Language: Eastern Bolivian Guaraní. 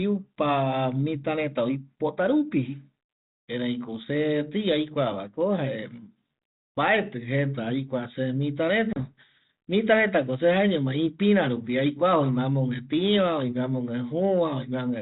siupa mita reta oipota rupi ereiko se etei aikuavako jae mbaetƚ aikua se jeta mita reta, mita retako se jaeñoma aikua ipira rupi oime amoguë tiva, oime amogë juva,